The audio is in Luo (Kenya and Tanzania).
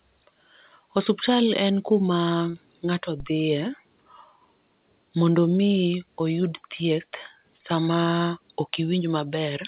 Osiptal en ku ma ng'ato dhiye mondo mi oyud thieth sa ma ok owinj ma ber